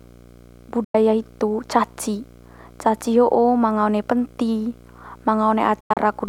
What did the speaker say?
budaya hitu caci. Caci ho'o manga one penti, manga one acara kudut